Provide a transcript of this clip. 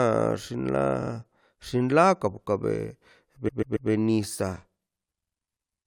xinla xinla kak kabe benisaꞌ